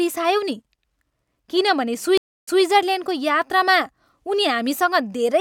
रिसायौँ नि किनभने स्विजरल्यान्डको यात्रामा उनी हामीसँग धेरै